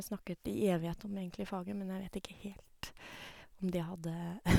snakket i evighet om egentlig faget, men jeg vet ikke helt om det hadde